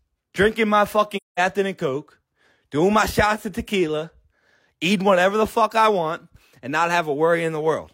drinking my fucking Captain and Coke, doing my shots of tequila, eating whatever the fuck I want, and not have a worry in the world.